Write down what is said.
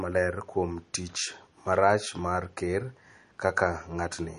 maler kuom tim marach mar Ker kaka ng�atni.